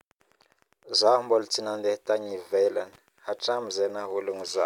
Zaho mbola tsi nadeha tagny ivelany hatramin'ny zai nahôlogno